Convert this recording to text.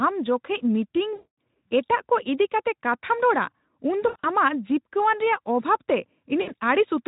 ᱟᱢ ᱡᱚᱠᱷᱮᱡ ᱢᱤᱴᱤᱝᱨᱮ ᱮᱴᱟᱜ ᱠᱚ ᱤᱫᱤ ᱠᱟᱛᱮ ᱠᱟᱛᱷᱟᱢ ᱨᱚᱲᱟ ᱩᱱᱫᱚ ᱟᱢᱟᱜ ᱡᱤᱯᱠᱟᱹᱣᱟᱱ ᱨᱮᱭᱟᱜ ᱚᱵᱷᱟᱵ ᱛᱮ ᱤᱧᱤᱧ ᱟᱹᱲᱤᱥ